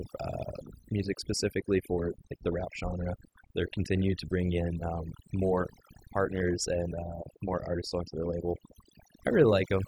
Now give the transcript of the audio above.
of uh, music specifically for like the rap genre. They're continuing to bring in um, more partners and uh, more artists onto their label. I really like them.